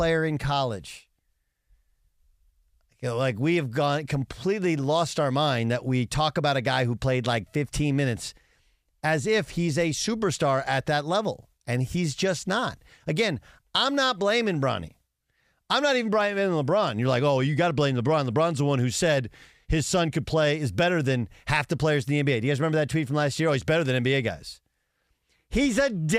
player in college. You know, like we have gone completely lost our mind that we talk about a guy who played like 15 minutes as if he's a superstar at that level. And he's just not. Again, I'm not blaming Bronny. I'm not even blaming LeBron. You're like, oh, you got to blame LeBron. LeBron's the one who said his son could play is better than half the players in the NBA. Do you guys remember that tweet from last year? Oh, he's better than NBA guys. He's a